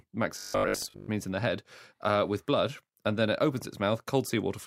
maxillaris, which means in the head, uh, with blood, and then it opens its mouth, cold seawater